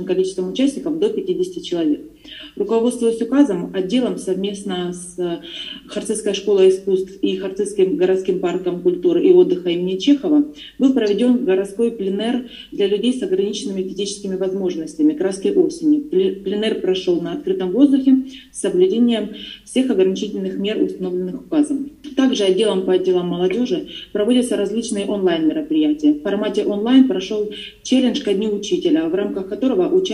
количеством участников до 50 человек. Руководствуясь указом, отделом совместно с э, Харцизской школой искусств и Харцизским городским парком культуры и отдыха имени Чехова был проведен городской пленер для людей с ограниченными физическими возможностями краски осени. Пленер прошел на открытом воздухе с соблюдением всех ограничительных мер, установленных указом. Также отделом по отделам молодежи проводятся различные онлайн-мероприятия. В формате онлайн прошел челлендж ко Дню Учителя, в рамках которого